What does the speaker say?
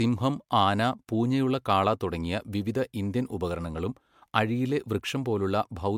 സിംഹം, ആന, പൂഞ്ഞയുള്ള കാള തുടങ്ങിയ വിവിധ ഇന്ത്യൻ ഉപകരണങ്ങളും അഴിയിലെ വൃക്ഷം പോലുള്ള ബൗദ്ധ